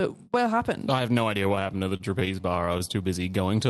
what happened? I have no idea what happened to the trapeze bar. I was too busy going to